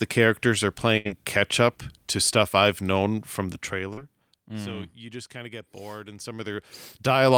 the characters are playing catch up to stuff I've known from the trailer. Mm. So you just kind of get bored, and some of their dialogue,